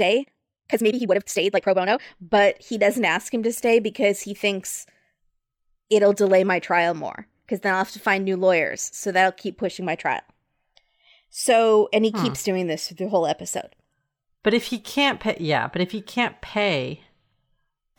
stay because maybe he would have stayed like pro bono, but he doesn't ask him to stay because he thinks it'll delay my trial more because then I'll have to find new lawyers. So that'll keep pushing my trial. So, and he huh. Hmm. keeps doing this through the whole episode. But if he can't pay, yeah, but if he can't pay